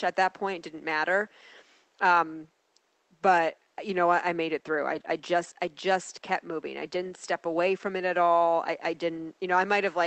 at that point didn't matter um, but you know I, I made it through I, I just i just kept moving i didn't step away from it at all i, I didn't you know i might have like